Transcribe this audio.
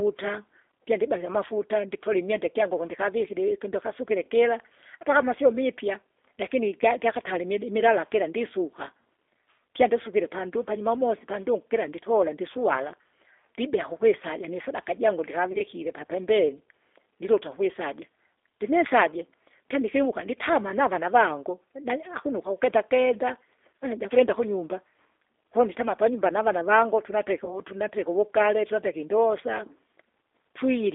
amafuta, pyandibake amafuta nditola imwenda gyangu kundikavikire iwi ikindokasukire kira, atakama sio mipya, lakini gya- gyakatare imini imilala gila gisuka. Pyandisukire pandu pajumamosi pandungu kira nditola ndisuala, ndibea kukusaja nisadaka jangu ndikavikire papembeni, niluta kwisaja, ndinisaje pyenikiwuka nditama navana vangu, na hakuna ukakukenda kenda maana ijakulinda kunyumba, konditama navana vangu tunateko tunateko uvugale tunateka indosa, twilya